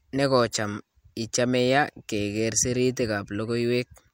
ne kocham ichame ya keger siritik ab logoiywek